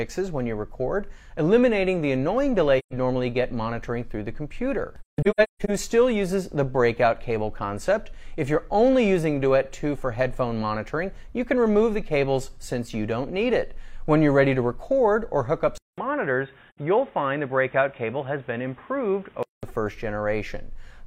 mixes when you record, eliminating the annoying delay you'd normally get monitoring through the computer. The Duet 2 still uses the breakout cable concept. If you're only using Duet 2 for headphone monitoring, you can remove the cables since you don't need it. When you're ready to record or hook up some monitors, you'll find the breakout cable has been improved over the first generation.